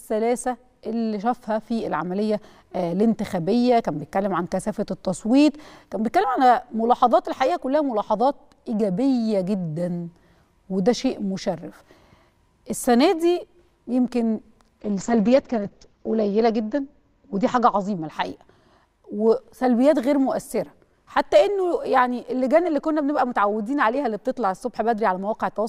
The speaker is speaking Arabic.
السلاسة اللي شافها في العملية آه، الانتخابية كان بيتكلم عن كثافة التصويت كان بيتكلم عن ملاحظات الحقيقة كلها ملاحظات إيجابية جدا وده شيء مشرف السنة دي يمكن السلبيات كانت قليلة جدا ودي حاجة عظيمة الحقيقة وسلبيات غير مؤثرة حتى انه يعني اللجان اللي كنا بنبقى متعودين عليها اللي بتطلع الصبح بدري على مواقع التواصل